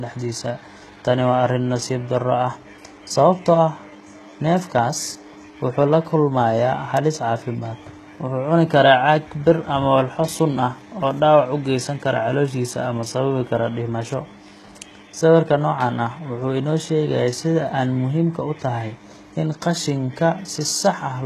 dhexdiisa. Tani waa arrin nasiib darro ah, sababtoo ah neefkaas wuxuu la kulmayaa halis caafimaad wuxuu cuni karaa caag, bir ama walxo sun ah oo dhaawac u geysan kara calooshiisa ama sababi kara dhimasho. Sawirka noocan ah wuxuu inoo sheegayaa sida aan muhiimka u tahay in qashinka si sax ah